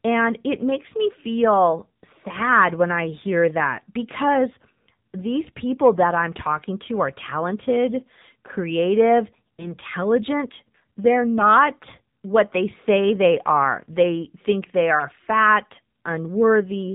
And it makes me feel sad when I hear that because these people that I'm talking to are talented, creative, intelligent. They're not what they say they are. They think they are fat, unworthy,